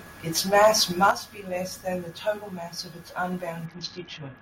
Its mass must be less than the total mass of its unbound constituents.